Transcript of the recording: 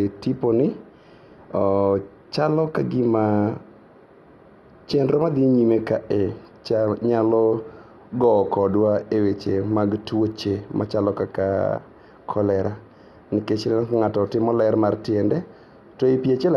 tiponi, chalo ka gima chenro madhi nyime kae nyalo goo kodwa e weche mag tuoche machalo kaka cholera nikech ineno ka ng'ato timo ler mar tiende to ei pii achiel